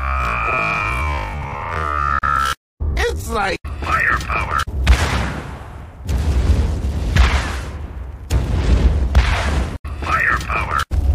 It's like firepower.